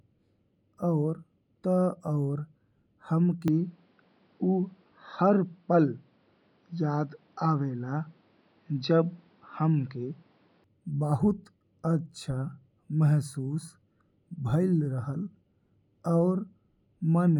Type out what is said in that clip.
और ते औऱ हमके ऊ हर पल याद आवेला जब हमके बहुत अच्छा महसूस भईल रहल। और मन